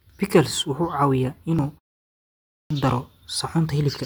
Pickles wuxuu caawiyaa inuu ku daro suxuunta hilibka.